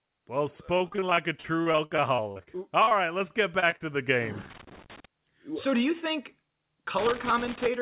Well spoken, like a true alcoholic. All right, let's get back to the game. So, do you think color commentator